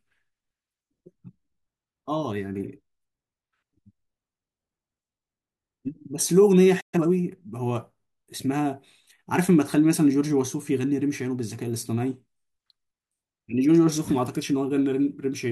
اه يعني بس له اغنيه حلوه قوي هو اسمها عارف لما تخلي مثلا جورج وسوف يغني رمش عينه بالذكاء الاصطناعي يعني جورج وسوف ما اعتقدش ان هو غنى رم- رمش